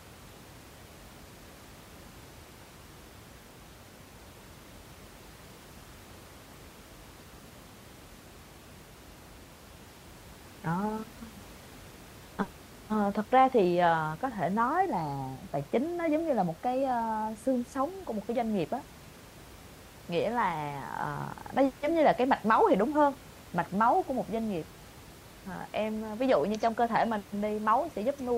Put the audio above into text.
đó. Ờ, ờ, thật ra thì ờ, có thể nói là tài chính nó giống như là một cái ờ, xương sống của một cái doanh nghiệp á, nghĩa là ờ, nó giống như là cái mạch máu thì đúng hơn, mạch máu của một doanh nghiệp. Ờ, em ờ, ví dụ như trong cơ thể mình đi máu sẽ giúp